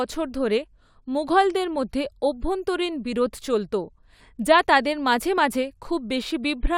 বছর ধরে, মুঘলদের মধ্যে অভ্যন্তরীণ বিরোধ চলত যা তাদের মাঝে মাঝে খুব বেশি বিভ্রান্ত